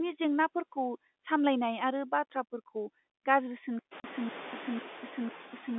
जेंनाफोरखौ सामलायनाय आरो बाथ्राफोरखौ गाज्रिसिन